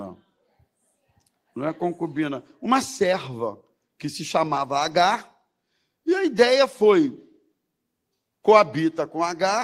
Não é concubina, uma serva que se chamava Agar. E a ideia foi coabita com Agar,